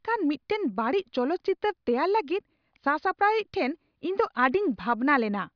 ᱢᱤᱫᱴᱟᱝ ᱵᱟᱹᱲᱤᱡ ᱪᱚᱞᱚᱛ ᱪᱤᱛᱟᱹᱨ ᱛᱮᱭᱟᱨ ᱞᱟᱹᱜᱤᱫ ᱥᱟᱥᱟᱯᱲᱟᱣᱤᱡ ᱴᱷᱮᱱ ᱤᱧ ᱫᱚ ᱟᱹᱰᱤᱧ ᱵᱷᱟᱵᱱᱟᱞᱮᱱᱟ ᱾